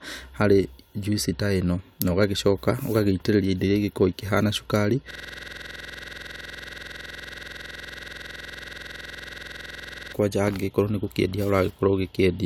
harĩ juice ta ĩno, na ũgagĩcoka ũgagĩitĩrĩria indo irĩa ikoragwo ikĩhana cukari, kwanja angĩgĩkorwo nĩ gũkĩendia ũragĩkorwo ũgĩkĩendia.